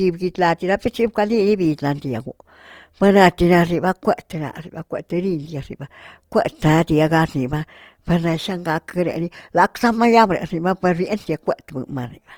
llib yitlat shirachibka liꞌibi chilakiagoꞌo, barak kixariba kwaꞌatreraꞌri akwaꞌateriya ribaꞌa kwartaꞌ diagaꞌr nibaꞌa paren shengakereꞌri ḻaꞌkzan mayaberi maparier chekwaꞌatgoꞌmar